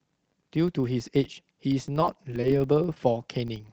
due to his age he is not liable for caning